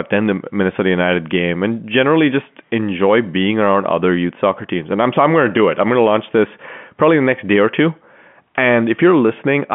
attend the Minnesota United game, and generally just enjoy being around other youth soccer teams. And I'm so I'm going to do it. I'm going to launch this probably the next day or two. And if you're listening, I